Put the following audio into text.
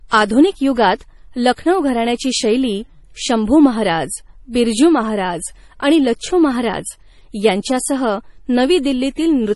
आधुनिक युगात, लखनऊ घराण्याची शैली शंभू महाराज, बिरजू महाराज आणि लच्छू महाराज यांच्यासह नवी दिल्लीतील